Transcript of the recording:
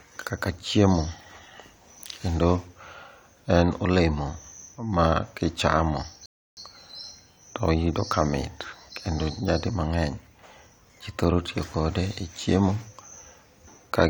kaka chiemo kendo en olemo ma kichamo to iyudo kamit kendo nyadimang'eny ji thoro tiyo kode e chiemo